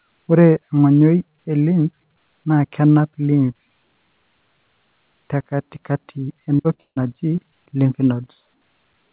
ore engonyoi elymph na kenap lymph tekatikati entoki naji lymph nodes.